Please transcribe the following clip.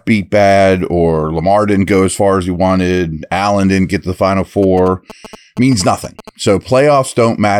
beat bad or Lamar didn't go as far as he wanted, Allen didn't get to the final four means nothing. So playoffs don't